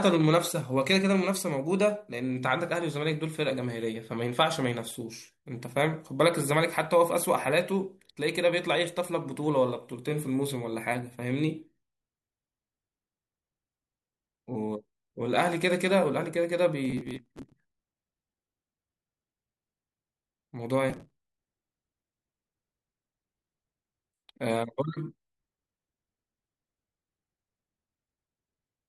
قتلوا المنافسه هو كده كده المنافسه موجوده لان انت عندك اهلي وزمالك دول فرق جماهيريه فما ينفعش ما ينافسوش انت فاهم خد بالك الزمالك حتى هو في اسوأ حالاته تلاقيه كده بيطلع يخطف لك بطوله ولا بطولتين في الموسم ولا حاجه فاهمني و... والاهلي كده كده والاهلي كده كده بي... بي... موضوع ايه آه... بقول لك-